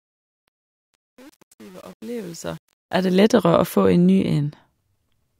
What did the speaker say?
Opplever man positive opplevelser er det lettere å få en ny en.